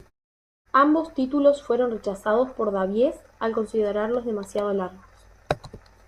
Ambos títulos fueron rechazados por Davies al considerarlos demasiado largos.